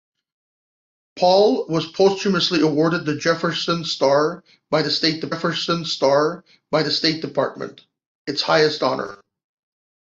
Paul was posthumously awarded the Jefferson Star by the State Department, its highest honor.